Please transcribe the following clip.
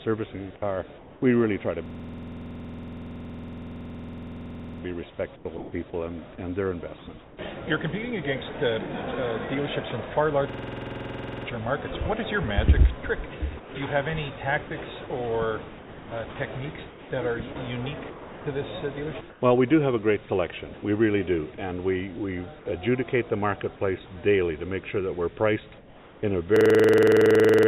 servicing a car. We really try to be respectful of people and, and their investment. You're competing against uh, uh, dealerships in far larger markets. What is your magic trick? Do you have any tactics or uh, techniques that are unique to this uh, dealership? Well, we do have a great selection. We really do. And we, we adjudicate the marketplace daily to make sure that we're priced in a very,